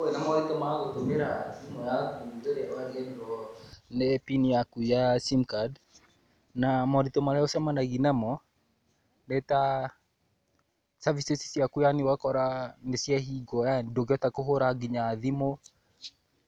wĩna moritũ ma gũtũmĩra thimũ yaku rĩrĩa wariganirwo nĩ PIN yaku ya sim card. Na moritũ marĩa ũcemanagia namo nĩ ta services ciaku yani ũgakora nĩ ciahingwo yani, ndũngĩhota nginya kũhũra thimũ,